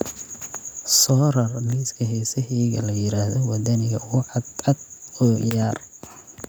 soo rar liiska heesahayga la yiraahdo waddaniga ugu cadcad oo ciyaar